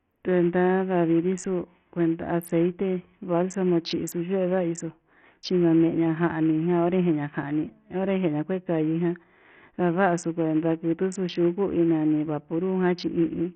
kuenta tavii nixuu, kuenta aceite valsamo chixhuxe ndaixu chinake ña jani onre nakeña jani ndejeña kue kani ján, ndavaxu kuenta xu yuku inani vapurut jan chi hi